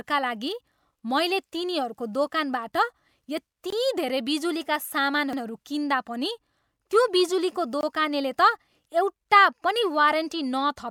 लागि मैले तिनीहरूको दोकानबाट यति धेरै बिजुलीका सामानहरू किन्दा पनि त्यो बिजुलीको दोकानले त एउटा पनि वारन्टी नथपेको